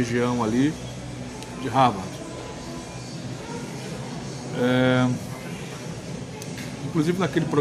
região ali de Harvard. É, inclusive naquele